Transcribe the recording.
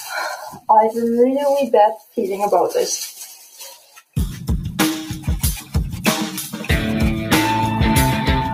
I have a really, really bad feeling about this.